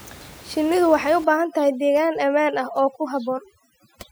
Shinnidu waxay u baahan tahay deegaan ammaan ah oo ku habboon.